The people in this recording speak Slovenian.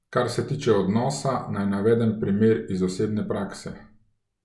Kar se tiče odnosa, naj navedem primer iz osebne prakse.